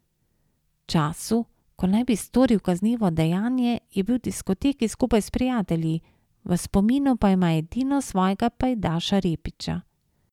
V času, ko naj bi storil kaznivo dejanje, je bil v diskoteki skupaj s prijatelji, v spominu pa ima edino svojega pajdaša Repića.